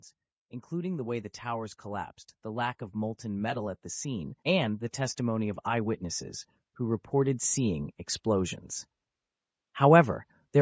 including the way the towers collapsed, the lack of molten metal at the scene, and the testimony of eyewitnesses who reported seeing explosions. However, there